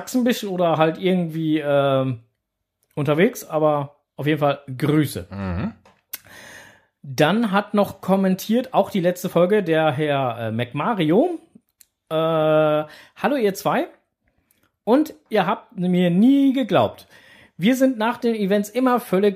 Sachsen bist oder halt irgendwie äh, unterwegs, aber auf jeden Fall Grüße. Mhm. Dann hat noch kommentiert, auch die letzte Folge, der Herr äh, MacMario. Äh, Hallo ihr zwei. Und ihr habt mir nie geglaubt. Wir sind nach den Events immer völlig